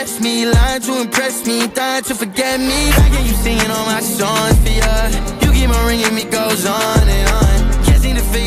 arrest me Lying to impress me, dying to forget me Why can't you singing all my songs for ya You keep on ringing me, goes on and on Can't seem to figure